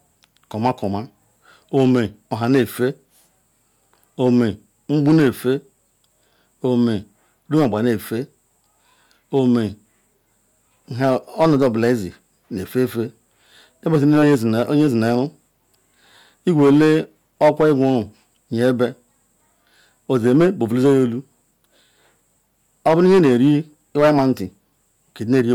komu koma ome oha nefe ome ngbu nefe ome rumuoqba nefe ome onodiobula idi nefefe obediko zaa bu nye dieru eqwerule okwukwo aquru yebe onyeme bevulezor olu, oburu nye neri iwai mati ikezi nari